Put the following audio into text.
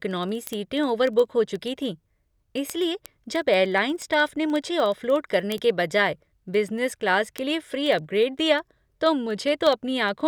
economy सीटें overbook हो चुकी थीं, इसलिए जब एयरलाइन स्टाफ ने मुझे ऑफलोड करने के बजाय बिज़नेस क्लास के लिए फ्री अपग्रेड दिया, तो मुझे तो अपनी आंखों